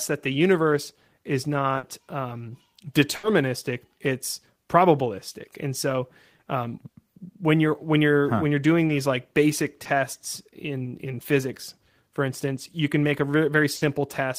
that the universe is not um, deterministic; it's probabilistic. And so, um, when you're when you're huh. when you're doing these like basic tests in in physics, for instance, you can make a re- very simple test